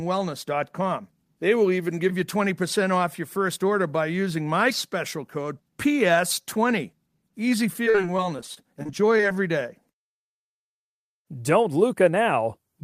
easyfeelingwellness.com. They will even give you 20% off your first order by using my special code PS20. Easy Feeling Wellness. Enjoy every day. Don't Luca now,